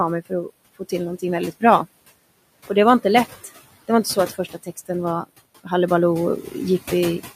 av mig för att få till någonting väldigt bra. Och det var inte lätt. Det var inte så att första texten var Hallibaloo, Jippi,